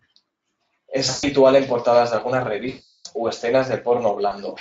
Es habitual en portadas de algunas revistas o escenas de porno blando.